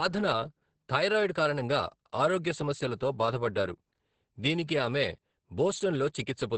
సాధన thyroid కారణంగా ఆరోగ్య సమస్యలుతో భాధ పడ్డారు, దీనికి ఆమె బోస్టన్లో చికిత్స